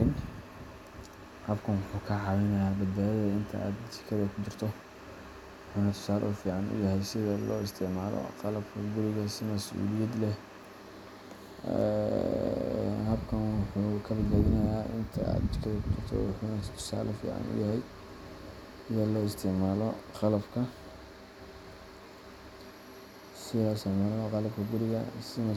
Habkan wuxuu kaa caawinayaa badbaadadaada inta aad jikada ku jirto, wuxuuna tusaale fiican u yahay sida loo isticmaalo qalabka guriga si